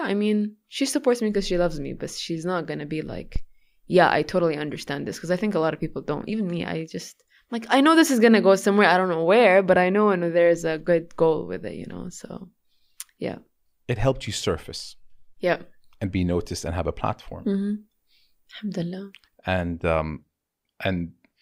I mean, she supports me because she loves me, but she's not gonna be like, yeah, I totally understand this. Because I think a lot of people don't. Even me, I just like I know this is gonna go somewhere. I don't know where, but I know and there's a good goal with it, you know. So yeah. It helped you surface. Yeah. And be noticed and have a platform. Mm-hmm Alhamdulillah. And um, and